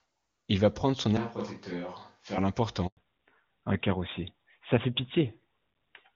Il va prendre son air protecteur… faire l’important !… un carrossier ! ça fait pitié !